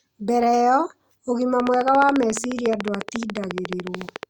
Mbere ĩyo, ũgima mwega wa meciria ndwatindagĩrĩrwo.